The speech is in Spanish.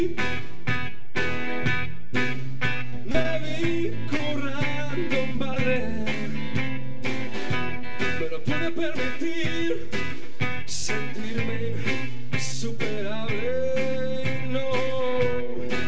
Me vi currando un bares, pero pude permitir sentirme superable, No,